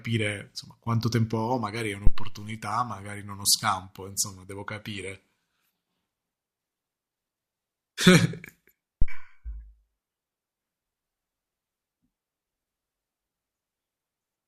capire insomma, quanto tempo ho, magari è un'opportunità, magari non ho scampo, insomma, devo capire.